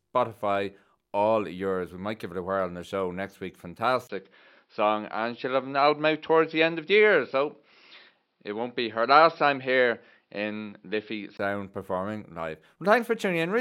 Spotify all yours. We might give it a whirl on the show next week. Fantastic song, and she'll have an album out towards the end of the year. So it won't be her last time here in Liffey Sound performing live. Well, thanks for tuning in. Really